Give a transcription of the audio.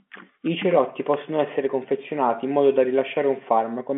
I cerotti possono essere confezionati in modo da rilasciare un farmaco